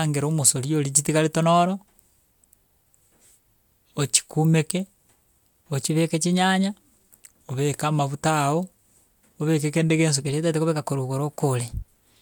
omosori oria chitigarete noro ochikumeke, ochibeke chinyanya obeke amabuta ago, obeke kende gionsi keri otagete kobeka korwa igoro okore,